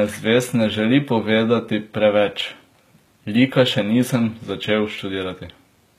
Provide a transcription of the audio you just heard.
zvezd ne želi povedati preveč: "Lika še nisem začel študirati.